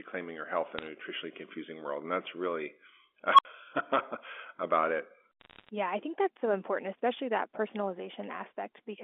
reclaiming your health in a nutritionally confusing world. And that's really about it. Yeah, I think that's so important, especially that personalization aspect,